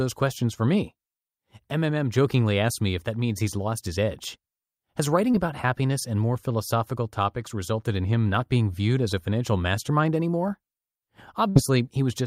those questions for me. MMM jokingly asked me if that means he's lost his edge. Has writing about happiness and more philosophical topics resulted in him not being viewed as a financial mastermind anymore? Obviously, he was just